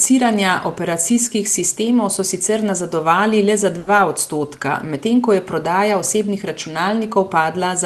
licenciranja operacijskih sistemov so sicer nazadovali le za dva odstotka, medtem ko je prodaja osebnih računalnikov padla